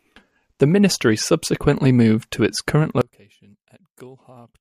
The ministry subsequently moved to its current location at Gullhaug